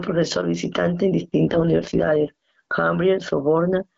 profesor visitante en distintas universidades: Cambridge, Sorbona,